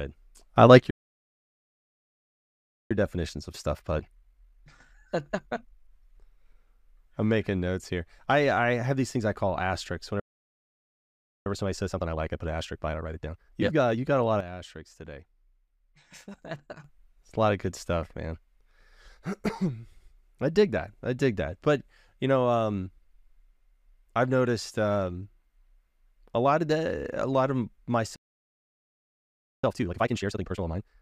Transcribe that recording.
I like your definitions of stuff, bud. I'm making notes here. I, I have these things I call asterisks. Whenever somebody says something I like, I put an asterisk by it. I write it down. You've yep. got you got a lot of asterisks today. it's a lot of good stuff, man. I dig that. I dig that. But you know, um, I've noticed um, a lot of that, a lot of myself too. Like if I can share something personal of mine,